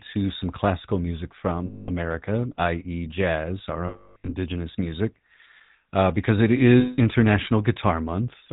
into some classical music from America, i.e., jazz, our own indigenous music, uh, because it is International Guitar Month.